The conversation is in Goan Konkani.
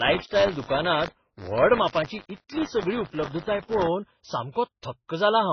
लायफस्टायल दुकानांत व्हड मापांची इतली सगळी उपलब्धताय पळोवन सामको थक्क जालां हांव.